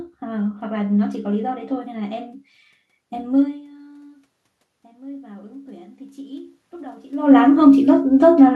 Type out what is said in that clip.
à, hoặc là nó chỉ có lý do đấy thôi nên là em em mới ờ, em mới vào ứng tuyển thì chị lúc đầu chị lo lắng không, chị rất rất lo